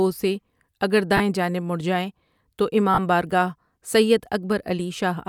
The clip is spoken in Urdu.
سے اگر دائیں جانب مڑ جائے تو امام بارگارہ سید اکبر علی شاہ